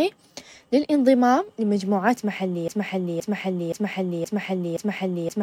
للانضمام لمجموعات محلية، ،وأشارك